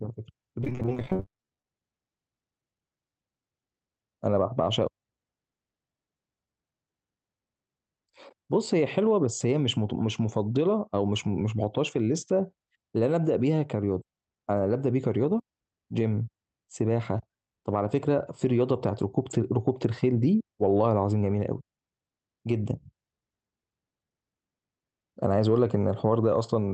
على فكره البينج بونج حلو انا بع- بعشقه بص هي حلوه بس هي مش مط- مش مفضله او مش مش بحطهاش في الليسته اللي انا ابدا بيها كرياضه انا اللي ابدا بيه كرياضه جيم سباحه طب على فكره في رياضه بتاعت ركوبه ركوبه الخيل دي والله العظيم جميله قوي جدا انا عايز اقول لك ان الحوار ده اصلا